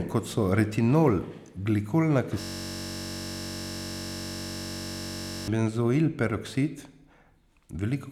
kot so retinol, glikolna benzoilperoksid, velikokrat